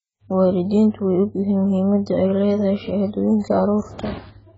Waalidiintu waxay og yihiin muhiimadda ay leedahay shahaadooyinka carruurta.